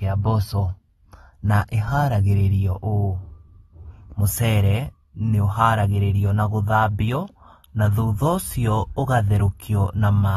kĩa mboco, na ĩharagĩrĩrio ũũ: Mũcere nĩ ũharagĩrĩrio na gũthambio, na thutha ũcio ũgatherũkio na